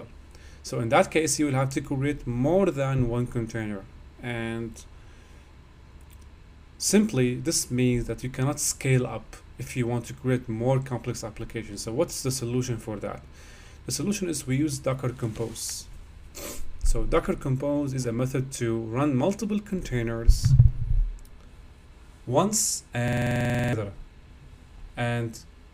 So in that case, you will have to create more than one container. And simply, this means that you cannot scale up if you want to create more complex applications. So what's the solution for that? The solution is we use Docker Compose. So Docker Compose is a method to run multiple containers once and together and